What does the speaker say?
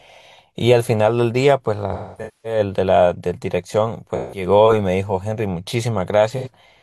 Y al final del día, pues la asistente del- de la del dirección, pues llegó y me dijo, Henry, muchísimas gracias.